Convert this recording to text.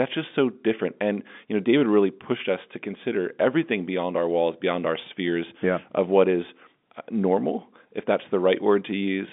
that's just so different. And you know, David really pushed us to consider everything beyond our walls, beyond our spheres yeah. of what is uh, normal if that's the right word to use,